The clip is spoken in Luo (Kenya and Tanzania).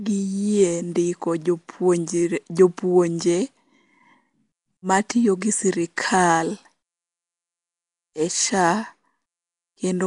giyie ndiko jopuonjre jopuonje matiyo gi sirikal e SHA, kendo